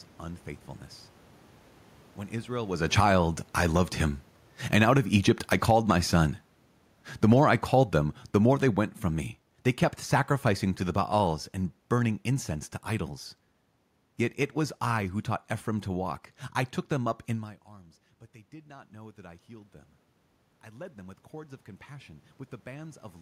unfaithfulness. When Israel was a child, I loved him, and out of Egypt I called my son. The more I called them, the more they went from me. They kept sacrificing to the Baals and burning incense to idols. Yet it was I who taught Ephraim to walk. I took them up in my arms, but they did not know that I healed them. I led them with cords of compassion, with the bands of